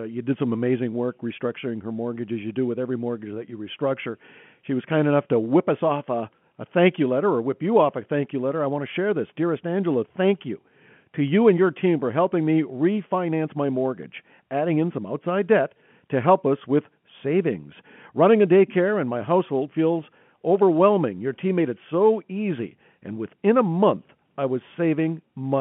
you did some amazing work restructuring her mortgage as you do with every mortgage that you restructure. She was kind enough to whip us off a, a thank you letter or whip you off a thank you letter. I want to share this. Dearest Angela, thank you to you and your team for helping me refinance my mortgage, adding in some outside debt to help us with savings. Running a daycare and my household feels overwhelming. Your team made it so easy, and within a month, I was saving money.